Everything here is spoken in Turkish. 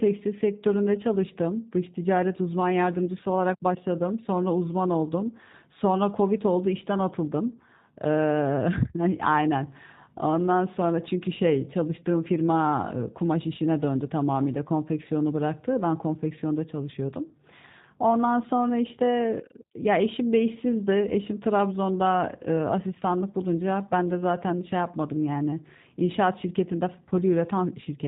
tekstil sektöründe çalıştım. Dış ticaret uzman yardımcısı olarak başladım. Sonra uzman oldum. Sonra Covid oldu, işten atıldım. Ee, aynen. Ondan sonra çünkü şey çalıştığım firma e, kumaş işine döndü tamamıyla. Konfeksiyonu bıraktı. Ben konfeksiyonda çalışıyordum. Ondan sonra işte ya eşim de işsizdi. Eşim Trabzon'da e, asistanlık bulunca ben de zaten şey yapmadım yani. İnşaat şirketinde, poliüretan